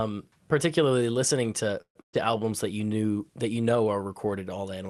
Um, particularly listening to to albums that you knew that you know are recorded all